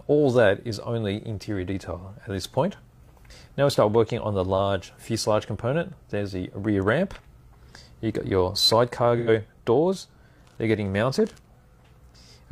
All that is only interior detail at this point. Now we start working on the large fuselage component. There's the rear ramp. You've got your side cargo doors. They're getting mounted.